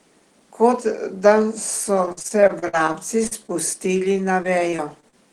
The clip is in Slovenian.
Kot da so se vrabci spustili na vejo.